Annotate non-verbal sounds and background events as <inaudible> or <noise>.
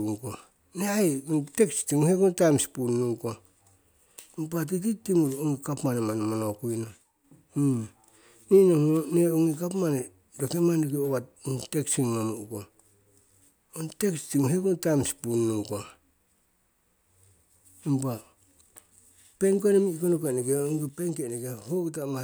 kong, nee aii on tax tingu hekongu taims punnung kong. Impa titi timuru ongi gapmani monomono kuino <hesitation> nii nohungung nee ongi gapmani roki manni ova tax ngomu'kong, ong tax tingu hekongu taims punnung kong. Impa bank kori mi'konoko eneke ongi bank eneke hokoto